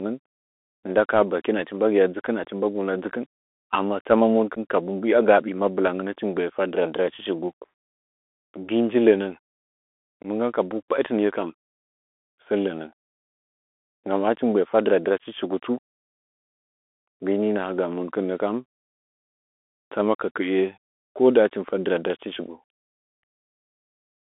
nda kaha bəkən achi mbaguma dʒikɨn achi mbagɨya dʒikin atsaman tsu kabu mbu yagaa ɓiyi mabilangən nichin fa dradrachufu, gti nji lənən, amma kabu kpaitin ye kam səi lənən nggam a luchu mɨ ngbəə dɨfa dradrachu shigu tsu, gɨini nahaga monkin nəkam tsama kəkɨe koda hichi mifa dradrachi shigu,